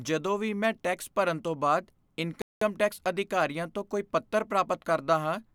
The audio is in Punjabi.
ਜਦੋਂ ਵੀ ਮੈਂ ਟੈਕਸ ਭਰਨ ਤੋਂ ਬਾਅਦ ਇਨਕਮ ਟੈਕਸ ਅਧਿਕਾਰੀਆਂ ਤੋਂ ਕੋਈ ਪੱਤਰ ਪ੍ਰਾਪਤ ਕਰਦਾ ਹਾਂ